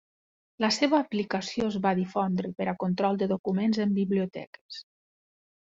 La seva aplicació es va difondre per a control de documents en biblioteques.